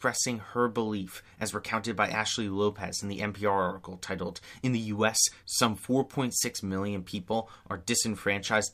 expressing her belief, as recounted by Ashley Lopez in the NPR article titled, In the U.S., some 4.6 million people are disenfranchised